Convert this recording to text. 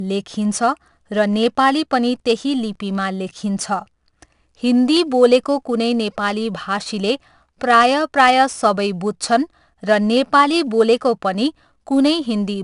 लेखिन्छ र नेपाली पनि त्यही लिपिमा लेखिन्छ। हिन्दी बोलेको कुनै नेपाली भाषीले प्रायः प्रायः सबै बुझ्छन् र नेपाली बोलेको पनि कुनै हिन्दी